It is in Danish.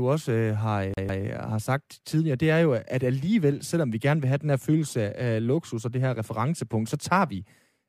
også øh, har, øh, har sagt tidligere, det er jo, at alligevel, selvom vi gerne vil have den her følelse af luksus og det her referencepunkt, så tager vi